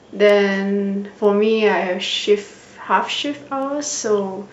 then for me I have shift half shift hours so